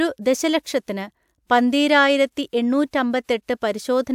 ഒരുദശലക്ഷത്തിന് പന്തീരായിരത്തിഎണ്ണൂറ്റമ്പത്തെട്ട്